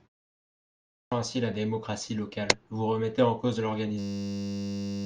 ainsi la démocratie locale, vous remettez en cause l’organisation